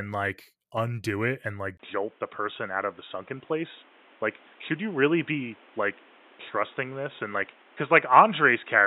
like undo it and like jolt the person out of the sunken place like should you really be like trusting this and like because like andre's